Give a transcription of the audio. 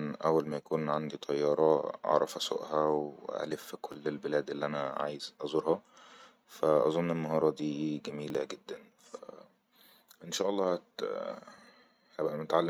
اول ما اكون عندي طيارة اعرف اسوءها و والف كل البلاد اللي انا عايز ازورها فأظن ان المهارات دي جميلة جدن ان شاء الله ه-هبأي متعلم